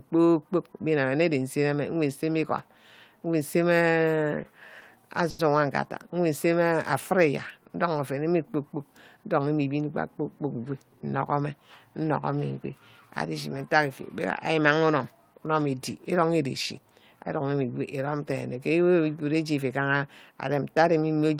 kpor-kpork migane îge nsene mme. mvan seme îgon. m̂ven seme asuwogarda. mven sameh afriya. ndung oven ewe kpor-kpork. ndong me íbin ba kpor-kpork ngo. nnguhume. nnughume ngo ari chime ntagha efíbirah. îre imang unum. unum edi erong erashí. erong mme ígo erome deyne ke wor gure ejí uu gaha arem ke